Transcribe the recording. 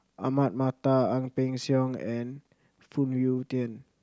Ahmad Mattar Ang Peng Siong and Phoon Yew Tien